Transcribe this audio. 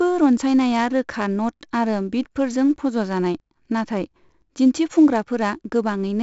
रनसायनाया रोखा न'ट आरो बीटफोरजों फज'जानाय, नाथाय दिन्थिफुंग्राफोरा गोबाङैनो